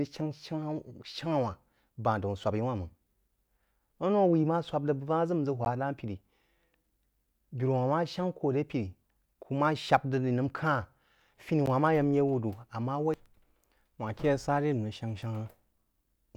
rəg shangk, shangk shangha wānh bá daún swūb-í wūn ma̍ng. Anoū wuí má swūb rəg bəg má ʒək n ʒə hwá ná pirí, birú-wánh ma shām kō-h á ré pirí, kú ma shán rəg rī nəm kha’ áń, finín wánh má yák nyé wūd wú, ammá waí, wān ké sá rī n rəg sháng-shánghā